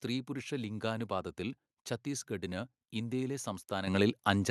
സ്ത്രീ പുരുഷ ലിംഗാനുപാതത്തിൽ, ഛത്തിസ്ഗഡിന് ഇന്ത്യയിലെ സംസ്ഥാനങ്ങളിൽ അഞ്ചാം